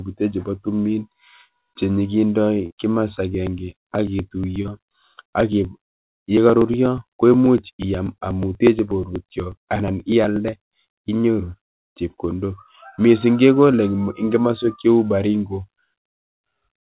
chepo tumin chenyikendoi kimas akenke aketuiyo, yekaruryo ko imuch iam amu teche borwekcho anan ialde inyoru chepkondok. Mising kekole eng kimaswek cheu Baringo.